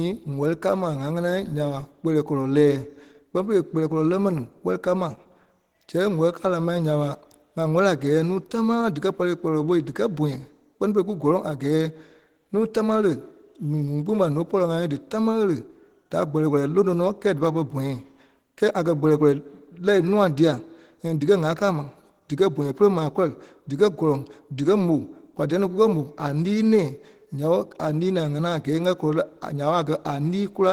wɛli káa ma a ŋá ŋàŋaa nya ɓa kpɛlɛɛ kɔlɔ lɛɛi. Kpɛ pɛ́lɛ kpɛlɛɛ kɔlɔ lɛ̂ mɛni wɛli káa ma. Sɛŋ wɛlii káa la ma nya ɓa, ŋá wɛli a kɛ́ɛ núui támaa díkɛ kpɛlɛɛ kɔlɔ ɓɔ̂i díkɛ bɔ̃yɛ. Kpɛni fêi ku kɔ́lɔŋ a kɛ́ɛ nuu támaa ɣele ŋí ŋuŋ gbi ɓa nùu pɔ̀lɔ-ŋai dí támaa da kpɛlɛɛ kɔlɔ lono nɔ́ kɛ́ɛ dífa pɔrii pɔ̃rɛ. Kɛɛ a kɛ́ kpɛlɛɛ kɔlɔ lɛ̂ nûa dîa and díkɛ ŋa káa ma díkɛ pɔ̃rɛ pere maa kɔri díkɛ kɔ̀lɔŋ, díkɛ mò, kwa dia-ní kùkɛ mò, a lii-nɛ̃ɛ nya ɓe, a lii-nɛ̃ɛ a ŋàŋaa a kɛɛ ŋa kɔlɔ lɛ̂ a nya a kɛ̀ a líi kùla